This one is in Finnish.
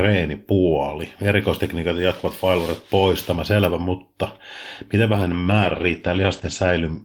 treeni puoli. Erikoistekniikat jatkuvat failurit pois, tämä selvä, mutta miten vähän määrä riittää lihasten säily,